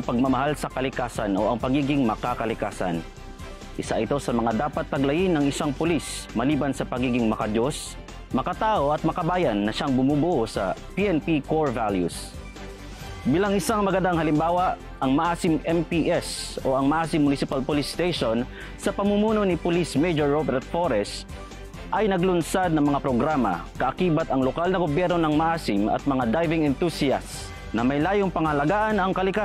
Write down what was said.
pagmamahal sa kalikasan o ang pagiging makakalikasan. Isa ito sa mga dapat paglayin ng isang pulis maliban sa pagiging makadiyos, makatao at makabayan na siyang bumubuo sa PNP core values. Bilang isang magandang halimbawa, ang Maasim MPS o ang Maasim Municipal Police Station sa pamumuno ni Police Major Robert Flores ay naglunsad ng mga programa kaakibat ang lokal na gobyerno ng maasim at mga diving enthusiasts na may layong pangalagaan ang kalikasan